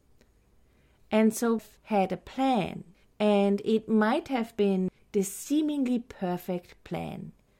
And so have had a plan, and it might have been the seemingly perfect plan